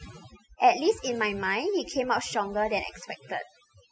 at least in my mind he came out stronger than expected